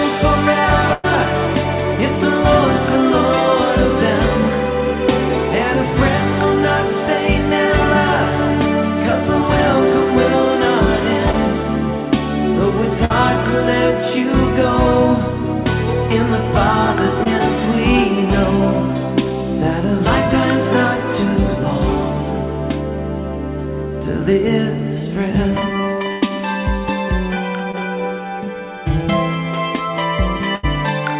to let you go In the Father's hands we know That a lifetime's not too long To live is